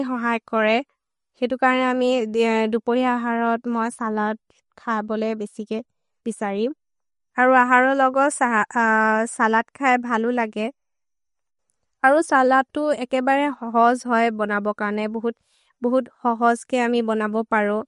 होहै कोरे, हेतु कर्ने अमि दुपोरिअ आहर लोगत् मा सलद् खय बोले बेसि बिसरिम्। अरो आहर लोगत् सलद् खय भलो लगे, अरो सलद् तु एके बरे होहोज् होइ बनबो कर्ने, बहुत् होहोज् के अमि बनबो परो।